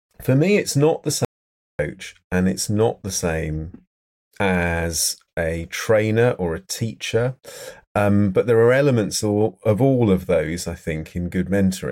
for me, it's not the same coach and it's not the same as a trainer or a teacher. Um, but there are elements of all of those, I think, in good mentoring.